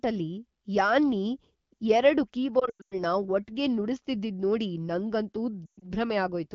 Yanni ಎರಡು ಕೀಬೋರ್ಡ್ಗಳ್ನ ಒಟ್ಗೆ ನುಡಿಸ್ತಿದ್ದಿದ್‌ ನೋಡಿ ನಂಗಂತೂ ದಿಗ್ಭ್ರಮೆ ಆಗೋಯ್ತು.